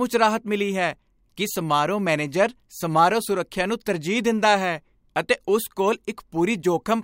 ਰਾਹਤ ਮਿਲੀ ਹੈ ਕਿ ਸਮਾਰੋਹ ਮੈਨੇਜਰ ਸਮਾਰੋਹ ਸੁਰੱਖਿਆ ਨੂੰ ਤਰਜੀਹ ਦਿੰਦਾ ਹੈ ਅਤੇ ਉਸ ਕੋਲ ਇੱਕ ਪੂਰੀ ਜੋਖ਼ਮ